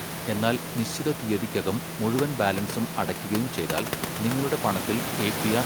എന്നാൽ നിശ്ചിത തീയതിക്കകം മുഴുവൻ ബാലൻസും അടയ്ക്കുകയും ചെയ്താൽ, നിങ്ങളുടെ പണത്തിൽ എ.പി.ആർ